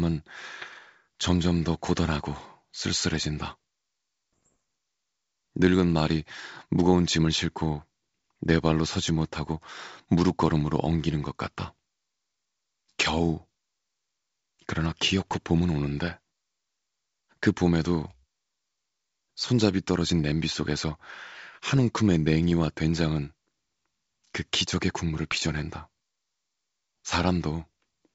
점점 더 고단하고 쓸쓸해진다. 늙은 말이 무거운 짐을 싣고 내 발로 서지 못하고 무릎걸음으로 엉기는 것 같다. 겨우. 그러나 기어코 봄은 오는데 그 봄에도 손잡이 떨어진 냄비 속에서 한 움큼의 냉이와 된장은 그 기적의 국물을 빚어낸다. 사람도